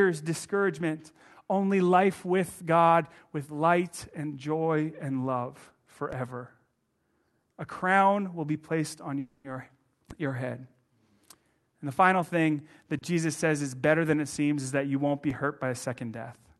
discouragement, only life with God, with light and joy and love forever. A crown will be placed on your, your head. And the final thing that Jesus says is better than it seems is that you won't be hurt by a second death.